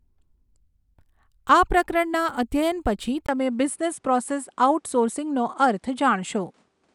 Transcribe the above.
આ પ્રકરણના અધ્યયન પછી તમે બિઝનેસ પ્રોસેસ આઉટ સોર્સિંગનો અર્થ જાણશો.